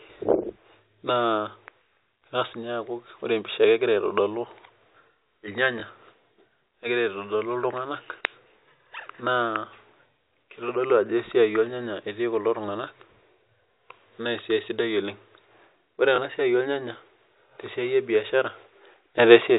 naa eng'ass ninye aaku ore empisha egira aitodolu inyanya negira aitodolu iltung'ana naa kitodolu ajo esiaai oo rnyanya etii kulo tung'ana, naa esiaai sidai oleng ore ena siaai oornyanya te siaai e biaashara netaa esiaai